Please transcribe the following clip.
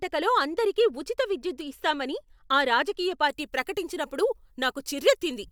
అందరికీ ఉచిత విద్యుత్తు ఇస్తామని ఆ రాజకీయ పార్టీ ప్రకటించినప్పుడు నాకు చిర్రెత్తింది.